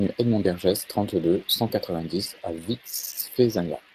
Edmond Bergès, trente-deux, cent quatre-vingt-dix à Vic-Fezensac